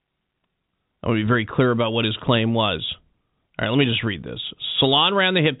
I want to be very clear about what his claim was. All right, let me just read this. Salon ran the hit